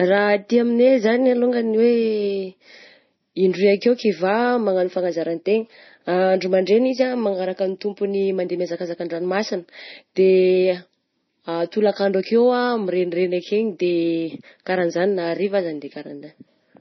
Raha aty amigany zany alongany hoe in-droy akeo kivà magnano fanazaran-tegna, andro mandrainy izy ah mangaraka ny tompogny mandeha mihazakazaka an-dranomasina, de tolok'andro akeo ah, miregniregny akegny de ka raha zany na hariva aza de ka raha zagny.